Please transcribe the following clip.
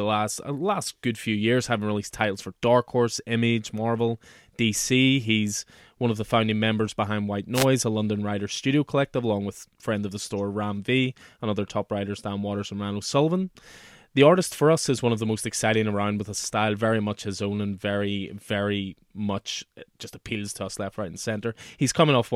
the last uh, last good few years, having released titles for Dark Horse, Image, Marvel, DC. He's one of the founding members behind White Noise, a London writer studio collective, along with friend of the store Ram V and other top writers Dan Watters and Ryan O'Sullivan the artist for us is one of the most exciting around with a style very much his own and very, very much eh, just appeals to us left, right, and centre. He's coming off